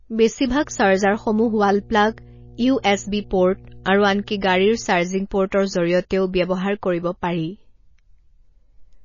বেছিভাগ চাৰ্জাৰসমূহ wall plug, U S B port, আৰু আনকি গাড়ীৰ চাৰ্জিং পোৰ্টৰ জৰিয়তেও ব্যৱহাৰ কৰিব পাৰি।